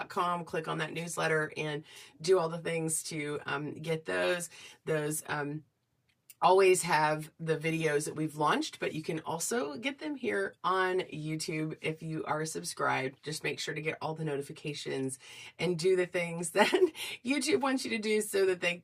Click on that newsletter and do all the things to um, get those. Those. Um, always have the videos that we've launched, but you can also get them here on YouTube if you are subscribed. Just make sure to get all the notifications and do the things that YouTube wants you to do so that they